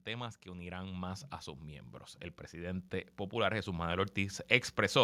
temas que unirán más a sus miembros. El presidente popular Jesús Manuel Ortiz expresó